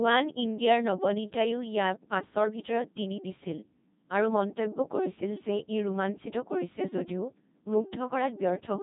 one ইণ্ডিয়াৰ নবনিতাইও ইয়াক পাঁচৰ ভিতৰত তিনি দিছিল আৰু মন্তব্য কৰিছিল যে ই ৰোমাঞ্চিত কৰিছে যদিও মুগ্ধ কৰাত ব্যৰ্থ